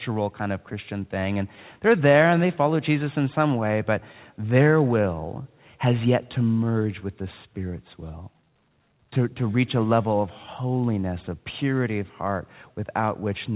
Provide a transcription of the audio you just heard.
cultural kind of Christian thing. And they're there and they follow Jesus in some way, but their will has yet to merge with the Spirit's will, to, to reach a level of holiness, of purity of heart, without which